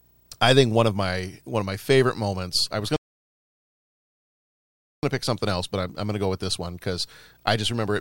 I think one of my one of my favorite moments. I was going to pick something else, but I'm, I'm going to go with this one because I just remember it